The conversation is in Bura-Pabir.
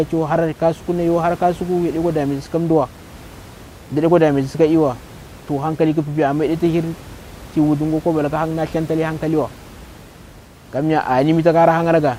yakwa heri i kasuku laka tu yakara kasuku yakwa harai yaɗi dametisi kamduwa, mda ɗekwa dame tisi ka iwa to hankali khi pii pii. Amma yade kwa hir kiwuti koba laka nati a tsthen tali hankaliwa. Kamiya anni mtakhara han alaga